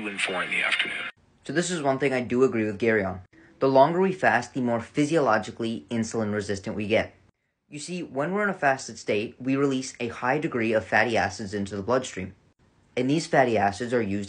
and 4 in the afternoon. So, this is one thing I do agree with Gary on. The longer we fast, the more physiologically insulin resistant we get. You see, when we're in a fasted state, we release a high degree of fatty acids into the bloodstream. And these fatty acids are used